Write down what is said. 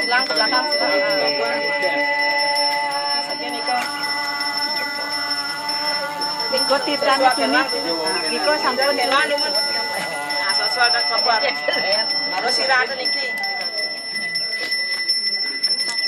Silang ke belakang, silang. Kotitan kini, iko sampun tenan mun. asal sabar. Iya. Harus niki.